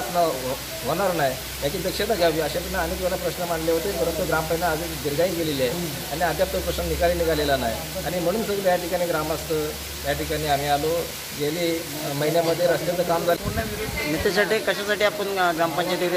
न हो, होणार नाही याची दक्षता घ्यावी अशा तिनं अनेक वेळा प्रश्न मांडले होते परंतु ग्रामपंचायत अजून दीर्घाई गेलेली आहे आणि अद्याप तो प्रश्न निकाली निघालेला नाही आणि म्हणून सगळं या ठिकाणी ग्रामस्थ या ठिकाणी आम्ही आलो गेली महिन्यामध्ये रस्त्याचं काम झालं नेत्यासाठी कशासाठी आपण ग्रामपंचायतीमध्ये